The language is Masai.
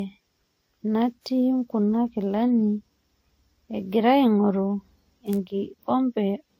enatimmkuna kilani egira aing'oru enkikope